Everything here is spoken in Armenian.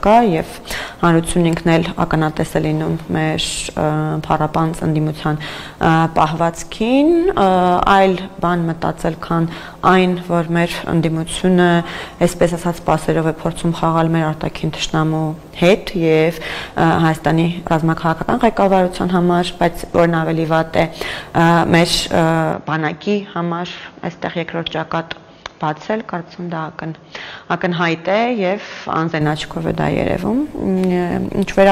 չկա եւ հանրությունն ինքն էլ ականատես է լինում մեր փառապանց ընդդիմության պահվածքի կողքին այլ բան մտածել, քան այն, որ մեր ընդդիմությունը, այսպես ասած, սпасերով է փորձում խաղալ մեր արտաքին ճշնամու հետ եւ Հայաստանի ռազմաքաղաքական ղեկավարության համար, բայց որն ավելի վատ է մեր բանակի համար, այստեղ երկրորդ ճակատ բացել, կարծում դա ակն ակնհայտ է եւ անզեն աչքով է դա երևում։ Ինչ